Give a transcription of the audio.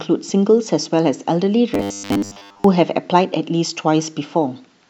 include singles as well as elderly residents who have applied at least twice before